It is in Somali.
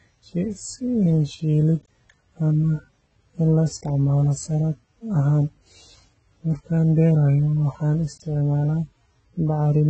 shiilid ama in la isticmaalo saladh ahaan. Markaan beerayo, waxaan isticmaalaa bacriminta